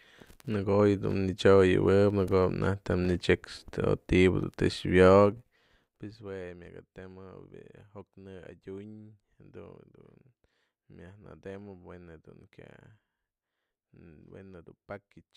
Në ko'o yë dun në t'syoyëwëp në ko'o naj të në chekxyë o ti'ibë tëx wyo'ok pues jue yë myak atemëp bi'i joknë'ë adyun jadun dun myaj nëdemëp we'en jedun kya, we'en jedun pakya